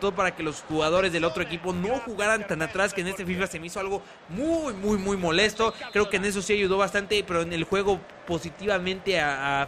todo para que los jugadores del otro equipo no jugaran tan atrás que en este FIFA se me hizo algo muy, muy, muy molesto. Creo que en eso sí ayudó bastante, pero en el juego positivamente a,